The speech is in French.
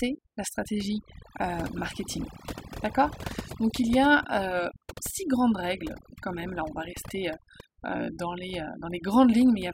la stratégie euh, marketing. D'accord Donc il y a euh, six grandes règles quand même. Là, on va rester euh, euh, dans, les, dans les grandes lignes, mais il y a